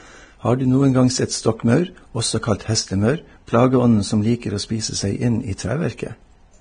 Har du noen gang sett stokkmaur, også kalt hestemaur, plageånden som liker å spise seg inn i treverket?